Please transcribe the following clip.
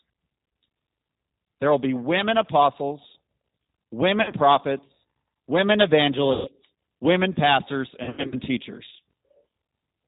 There will be women apostles, women prophets, women evangelists, women pastors, and women teachers.